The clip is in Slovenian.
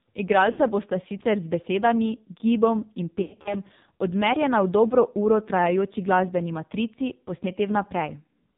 Igralca bosta sicer z besedami, gibom in petjem odmerjena v dobro uro trajajoči glasbeni matrici, posneti vnaprej.